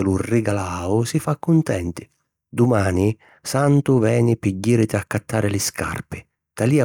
lu rigalàu si fa cuntenti. Dumani, Santu veni pi jìriti a accattari li scarpi, talìa